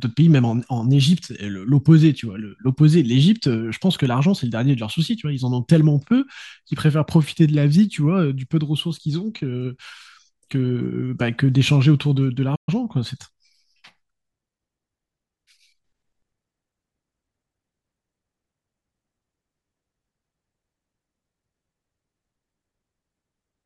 d'autres pays, même en, en Égypte, et le- l'opposé, tu vois, le- l'opposé, l'Égypte, euh, je pense que l'argent, c'est le dernier de leurs soucis, tu vois, ils en ont tellement peu qu'ils préfèrent profiter de la vie, tu vois, euh, du peu de ressources qu'ils ont que, que, bah, que d'échanger autour de, de l'argent, quoi. C'est...